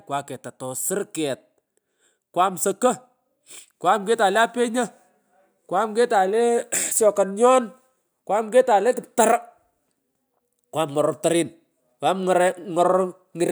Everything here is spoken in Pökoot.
kwaketa tasur keet mmhh kwam soko mgh kwam katay le apenyo kwam ketay lee mhhh asokanion kwam ketey le kuptaru kwam ngaror kpann kamwam ngaro